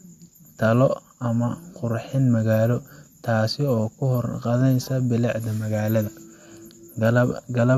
taallo, ama qurxin magaalo, taas oo kor u qaadaysa bilicda magaalada. Gabagabadii,